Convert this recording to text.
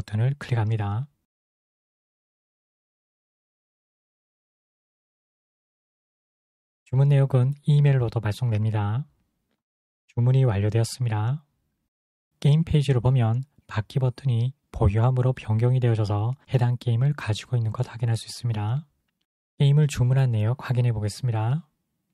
버튼을 클릭합니다. 주문 내역은 이메일로도 발송됩니다. 주문이 완료되었습니다. 게임 페이지로 보면 바퀴 버튼이 보유함으로 변경이 되어져서 해당 게임을 가지고 있는 것 확인할 수 있습니다. 게임을 주문한 내역 확인해 보겠습니다.